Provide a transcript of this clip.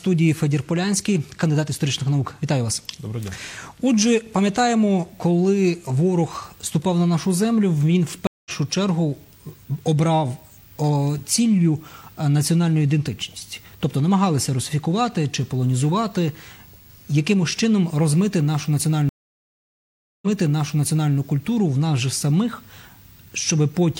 студії Федір Полянський, кандидат історичних наук. Вітаю вас. Доброго дня. Отже, пам'ятаємо, коли ворог ступав на нашу землю, він в першу чергу обрав ціллю е, національну ідентичність, тобто намагалися русифікувати чи полонізувати, якимось чином розмити нашу національну культуру в нас же самих, щоб